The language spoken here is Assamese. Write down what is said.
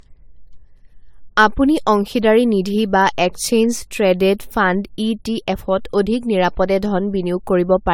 আপুনি অংশীদাৰী নিধি বা exchange traded fund E T এফত অধিক নিৰাপদে ধন বিনিয়োগ কৰিব